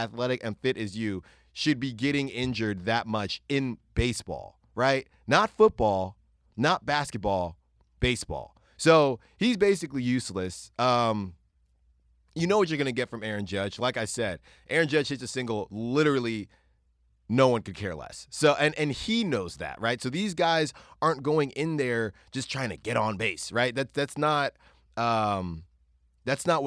athletic, and fit as you should be getting injured that much in baseball, right? Not football, not basketball, baseball. So he's basically useless. Um, you know what you're going to get from Aaron Judge. Like I said, Aaron Judge hits a single literally no one could care less. So and and he knows that, right? So these guys aren't going in there just trying to get on base, right? That that's not um that's not